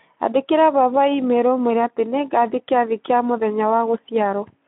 Andĩkĩra baba i-mīrū ũmũĩre atĩ nĩngathĩĩ kĩathĩ kia mũthenya wa gũciarũo